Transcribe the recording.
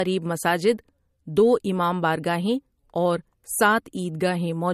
قریب مساجد، دو امام بارگاہیں اور سات عید گاہیں